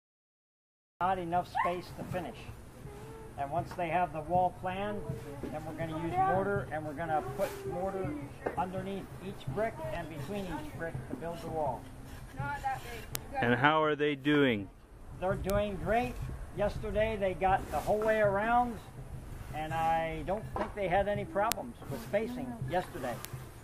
not enough space to finish. And once they have the wall planned, then we're going to use mortar and we're going to put mortar underneath each brick and between each brick to build the wall. And how are they doing? They're doing great. Yesterday they got the whole way around and I don't think they had any problems with spacing yesterday.